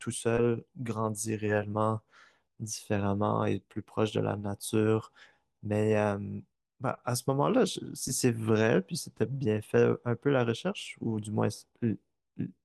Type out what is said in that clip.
tout seul grandit réellement différemment et plus proche de la nature? Mais euh, ben, à ce moment-là, je- si c'est vrai, puis c'était bien fait un peu la recherche, ou du moins l-